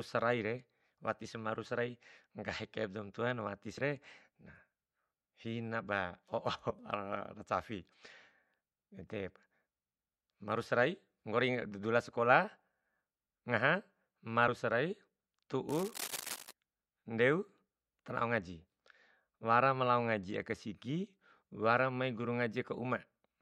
serai re, wati si maru serai nggahi kaib dou mantuana watisre na hina mba o'o ra cafi maru serai nggore de- de dula sekola, ngaha, maru serai, tu'u, ndeu, ta nao ngaji. Wara ma lao ngaji aka sigi, wara ma mai guru ngaji aka uma,